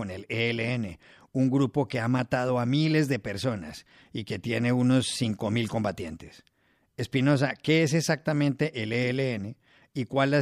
con el ELN, un grupo que ha matado a miles de personas y que tiene unos 5.000 combatientes. Espinosa, ¿qué es exactamente el ELN y cuál ha